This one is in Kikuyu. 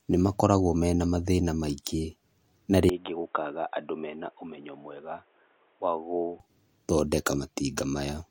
nĩmakoragwo mena mathĩna mũingĩ, na rĩngĩ gũkaga andũ mena ũmenyo mwega wa gũthondeka matinga maya.